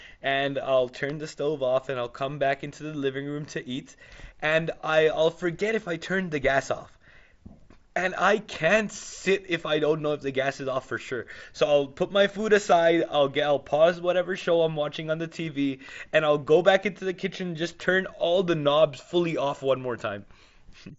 and I'll turn the stove off, and I'll come back into the living room to eat, and I I'll forget if I turned the gas off, and I can't sit if I don't know if the gas is off for sure. So I'll put my food aside, I'll get I'll pause whatever show I'm watching on the TV, and I'll go back into the kitchen, and just turn all the knobs fully off one more time.